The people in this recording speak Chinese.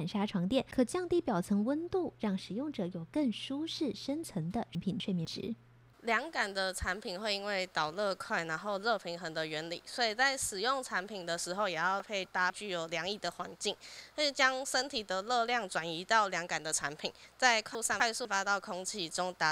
纱床垫，可降低表层温度，让使用者有更舒适深层的睡眠品质。凉感的产品会因为导热快，然后热平衡的原理，所以在使用产品的时候也要搭配具有凉意的环境，可以将身体的热量转移到凉感的产品，在快速散发到空气中，达